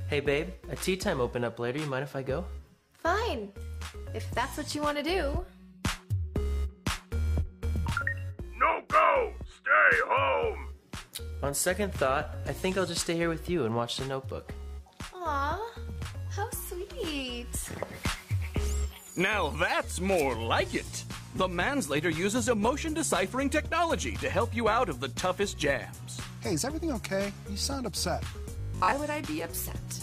Hey, babe, a tee time open up later. You mind if I go? Fine, if that's what you want to do. No go! Stay home! On second thought, I think I'll just stay here with you and watch the notebook. Aww. Sweet. Now that's more like it. The Manslater uses emotion deciphering technology to help you out of the toughest jams. Hey, is everything okay? You sound upset. Why would I be upset?